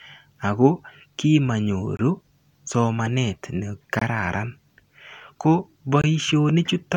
ako kamanyoru somanet ne kararan ko boishonik chuto